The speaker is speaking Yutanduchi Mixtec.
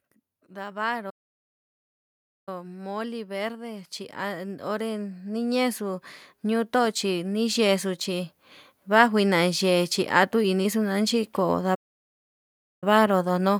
ndavaru moli verde chi, chin an onré noñexu notoxo chi niyexu chí vanjuina yexii akui nixuu tundanchiko ndavaru ndo'o, no